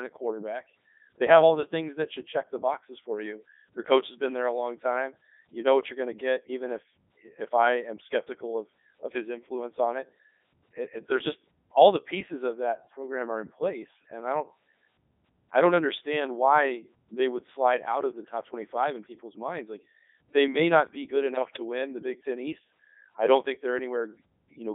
at quarterback, they have all the things that should check the boxes for you. Their coach has been there a long time. You know what you're going to get, even if if I am skeptical of of his influence on it. It, it. There's just all the pieces of that program are in place, and I don't I don't understand why they would slide out of the top 25 in people's minds. Like they may not be good enough to win the Big Ten East. I don't think they're anywhere, you know,